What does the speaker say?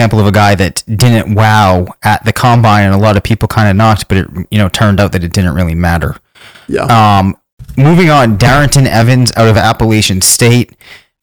of a guy that didn't wow at the combine, and a lot of people kind of knocked, but it you know turned out that it didn't really matter. Yeah. Um, moving on, Darrynton Evans out of Appalachian State,